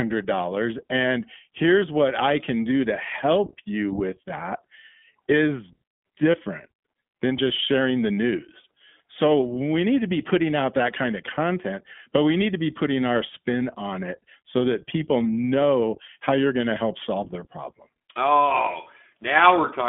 $500 and here's what I can do to help you with that is different than just sharing the news. So we need to be putting out that kind of content, but we need to be putting our spin on it so that people know how you're going to help solve their problem. Oh, now we're